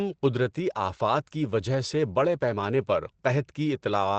قدرتی آفات کی وجہ سے بڑے پیمانے پر قحط کی اطلاعات